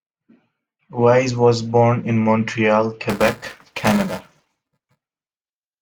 Wise was born in Montreal, Quebec, Canada.